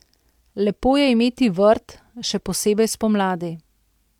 Lepo je imeti vrt, še posebej spomladi.